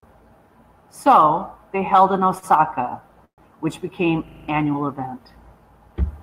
So, they held in Osaka, which became annual event.